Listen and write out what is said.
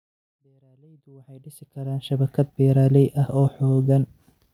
Beeraleydu waxay dhisi karaan shabakad beeraley ah oo xooggan.